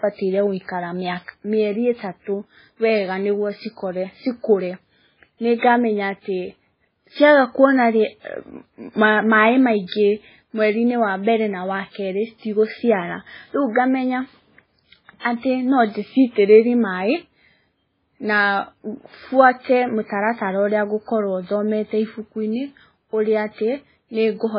cibatiĩ gũikara mĩeri ĩtatũ wega nĩguo cikũre. Nĩ ngamenya atĩ ciaga kuona maĩ maingĩ mweri-inĩ wa mbere na wa kerĩ citigũciara. Rĩu ngamenya atĩ no ndĩcitĩrĩrie maĩ na buate mũtaratara ũrĩa ngũkorwo thomete ibuku-inĩ ũrĩa atĩ nĩ ngũhota